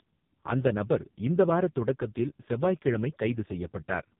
அந்த நபர் இந்த வார தொடக்கத்தில் செவ்வாய்கிழமை கைது செய்யப்பட்டார்.